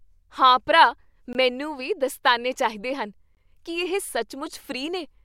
ਹਾਂ ਭਰਾ, ਮੈਨੂੰ ਵੀ ਦਸਤਾਨੇ ਚਾਹੀਦੇ ਹਨ। ਕੀ ਇਹ ਸੱਚਮੁੱਚ ਫ੍ਰੀ ਨੇ?